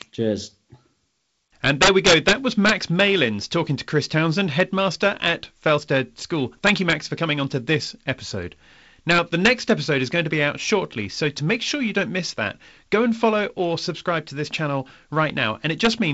Cheers. And there we go. That was Max Malins talking to Chris Townsend, headmaster at Felsted School. Thank you, Max, for coming on to this episode. Now, the next episode is going to be out shortly, so to make sure you don't miss that, go and follow or subscribe to this channel right now. And it just means